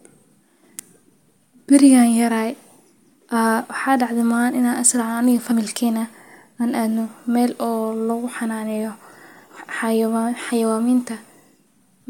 Bariga an yaraa ah waxaa dhacdha maalin inaan as raacno in family kayna an aadnu meel oo lagu xanaaneyo xayawaan xayawaan miinta.